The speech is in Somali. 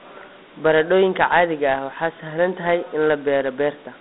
Baradhooyinka caadiga ah waa sahlan tahay in la beero beerta.